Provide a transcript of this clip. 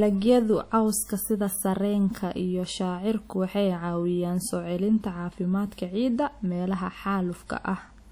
Dalagyada cawska sida sarreenka iyo shaciirku waxay caawiyaan soo celinta caafimaadka ciidda meelaha xaalufka ah.